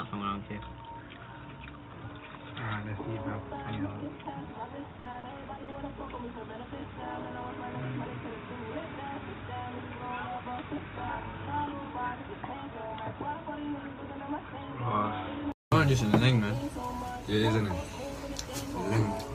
somewhere around here. Alright, let's see if I can Orange is in the ling, man. Yeah, isn't it? Ling.